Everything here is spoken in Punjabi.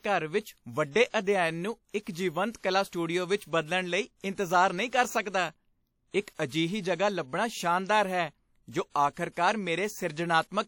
ਘਰ ਵਿੱਚ ਵੱਡੇ ਅਧਿਐਨ ਨੂੰ ਇੱਕ ਜੀਵੰਤ ਕਲਾ ਸਟੂਡੀਓ ਵਿੱਚ ਬਦਲਣ ਲਈ ਇੰਤਜ਼ਾਰ ਨਹੀਂ ਕਰ ਸਕਦਾ। ਇੱਕ ਅਜਿਹੀ ਜਗ੍ਹਾ ਲੱਭਣਾ ਸ਼ਾਨਦਾਰ ਹੈ ਜੋ ਆਖ਼ਰਕਾਰ ਮੇਰੇ ਸਿਰਜਣਾਤਮਕ